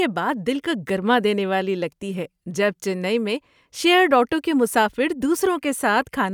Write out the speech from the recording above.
یہ بات دل کو گرما دینے والی لگتی ہے جب چنئی میں شیرڈ آٹو کے مسافر دوسروں کے ساتھ کھانا